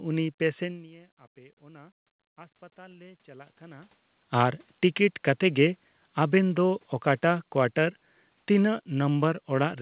ᱩᱱᱤ ᱯᱮᱥᱮᱱ ᱱᱤᱭᱮ ᱟᱯᱮ ᱚᱱᱟ ᱦᱟᱸᱥᱯᱟᱛᱟᱞ ᱞᱮ ᱪᱟᱞᱟᱜ ᱠᱟᱱᱟ ᱟᱨ ᱴᱤᱠᱤᱴ ᱠᱟᱛᱮᱜ ᱜᱮ ᱟᱵᱮᱱ ᱫᱚ ᱚᱠᱟᱴᱟᱜ ᱠᱳᱭᱟᱴᱟᱨ ᱛᱤᱱᱟᱹᱜ ᱱᱟᱢᱵᱟᱨ ᱚᱲᱟ